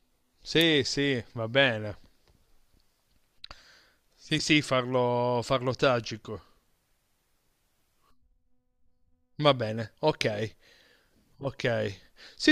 Sì, sì, va bene. Sì, sì, farlo, farlo tragico. Va bene, ok. Ok. Sì,